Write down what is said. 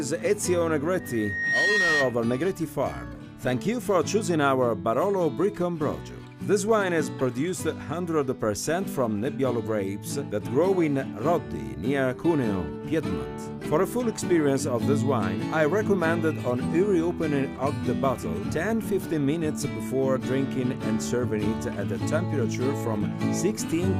is Ezio Negretti, owner of Negretti Farm. Thank you for choosing our Barolo Bricco Ambrogio. This wine is produced 100% from Nebbiolo grapes that grow in Roddi, near Cuneo, Piedmont. For a full experience of this wine, I recommend that on reopening of the bottle 10-15 minutes before drinking and serving it at a temperature from 16